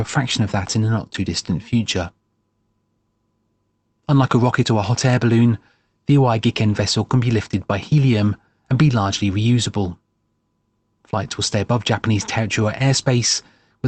a fraction of that in the not too distant future. Unlike a rocket or a hot air balloon, the Iwai Giken vessel can be lifted by helium and be largely reusable. Flights will stay above Japanese territorial airspace, with